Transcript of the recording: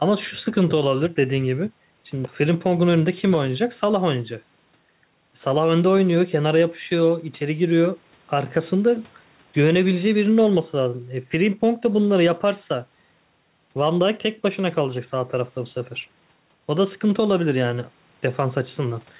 Ama şu sıkıntı olabilir dediğin gibi. Şimdi Frimpong'un önünde kim oynayacak? Salah oynayacak. Salah önde oynuyor, kenara yapışıyor, içeri giriyor. Arkasında güvenebileceği birinin olması lazım. E, Frimpong da bunları yaparsa Van Dijk tek başına kalacak sağ tarafta bu sefer. O da sıkıntı olabilir yani defans açısından.